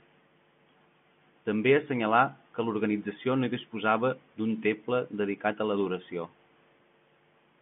També assenyalà que l'organització no disposava d'un temple dedicat a l'adoració.